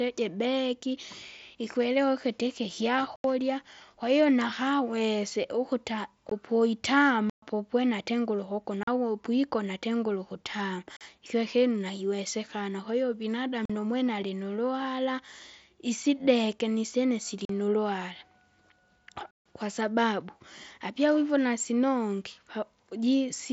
iji begi, ikwelewa iki kyakurya. Kwahiyo nakawese ukuta upuitama apo upwene atengure ukuku navo upwikona atengure ukutama. ikyo ikinunu najiwesekana, kwahiyo binadamu numwene alinuluhara. Isideke nisyene silinuluhara, kwasababu, apia uwivona sinonge pa- uji-